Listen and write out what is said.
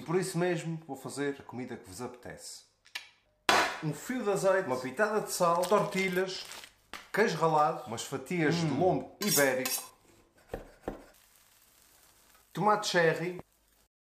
E por isso mesmo vou fazer a comida que vos apetece. Um fio de azeite, uma pitada de sal, tortilhas, queijo ralado, umas fatias hum. de lombo ibérico, tomate cherry